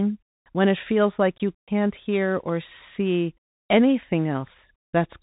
when it feels like you can't hear or see anything else that's